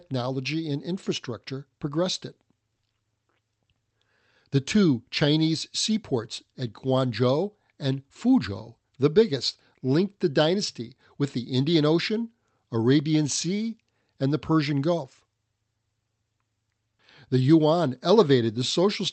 technology and infrastructure progressed it the two Chinese seaports at Guangzhou and Fuzhou, the biggest, linked the dynasty with the Indian Ocean, Arabian Sea, and the Persian Gulf. The yuan elevated the social